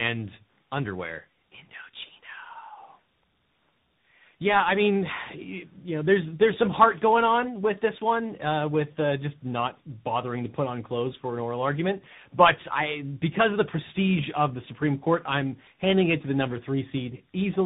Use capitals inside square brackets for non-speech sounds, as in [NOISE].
and underwear. Indochino. Yeah, I mean, [SIGHS] you know, there's there's some heart going on with this one, uh, with uh, just not bothering to put on clothes for an oral argument. But I, because of the prestige of the Supreme Court, I'm handing it to the number three seed easily.